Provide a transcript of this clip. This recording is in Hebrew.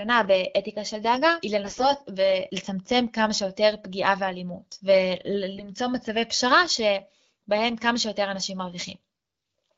עליונה באתיקה של דאגה היא לנסות ולצמצם כמה שיותר פגיעה ואלימות ולמצוא מצבי פשרה שבהם כמה שיותר אנשים מרוויחים.